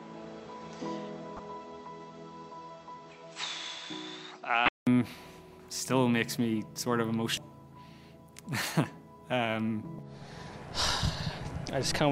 Um, still makes me sort of emotional. um, I just can't